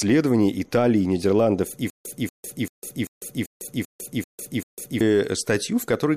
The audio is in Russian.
исследований Италии, Нидерландов и выпустили э, статью, в которой